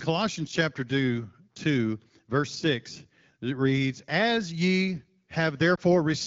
Colossians chapter 2, 2 verse 6, it reads, As ye have therefore received